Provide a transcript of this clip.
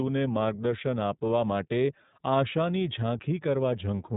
માર્ગદર્શન આપવા માટે આશાની ઝાંખી કરવા ઝંખું